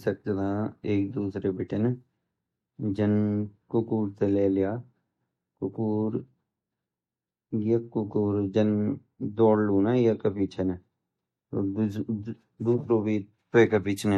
सकदा एक दूसरे बिटन जन कुक्कुर ते ले लिया यो कुक्कुर ना जन दौड़लू ना या का पीछे तो दुसरु हि द्वे का पीछन ही